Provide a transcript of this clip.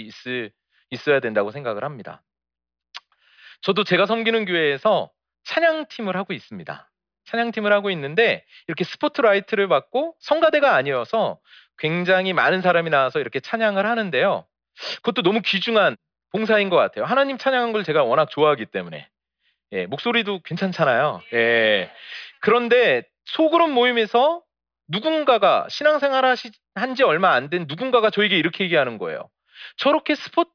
있어야 된다고 생각을 합니다. 저도 제가 섬기는 교회에서 찬양팀을 하고 있습니다. 찬양팀을 하고 있는데 이렇게 스포트라이트를 받고 성가대가 아니어서 굉장히 많은 사람이 나와서 이렇게 찬양을 하는데요. 그것도 너무 귀중한 봉사인 것 같아요. 하나님 찬양한 걸 제가 워낙 좋아하기 때문에 예, 목소리도 괜찮잖아요. 예. 그런데 소그룹 모임에서 누군가가 신앙생활 한지 얼마 안 된 누군가가 저에게 이렇게 얘기하는 거예요. 저렇게